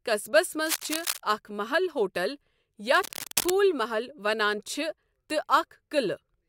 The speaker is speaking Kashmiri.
قسبس منز چھِ اكھ محل ہوٹل یتھ پھوٗل محل ونان چھِ تہٕ اكھ قعلہٕ ۔